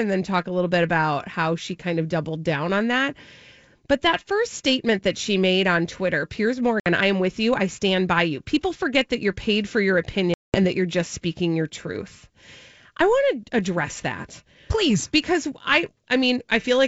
and then talk a little bit about how she kind of doubled down on that. But that first statement that she made on Twitter, Piers Morgan, I am with you. I stand by you. People forget that you're paid for your opinion and that you're just speaking your truth. I want to address that. Please. Because I I mean, I feel like